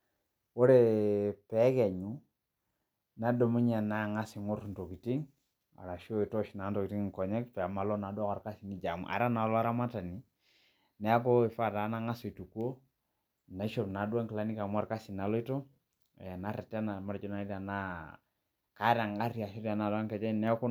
ore peekenyu nadumunye naa angas ang'or ntokiting arashu aitosh intokiting enkongu pee malo olkasi nija amu ara naa olaramatani neeku ifaa taa nang'as aitukuo naishop inamuka naaduo onkilani amu olkasi naaduo aloito naretena matejo nai tenaa kaata engharhi ashu toonkejek neeku